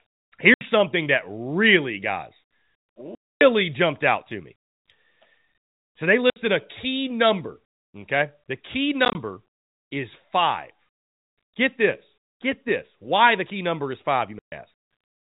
Here's something that really, guys, really jumped out to me. So they listed a key number. Okay. The key number is five. Get this. Get this. Why the key number is five, you ask.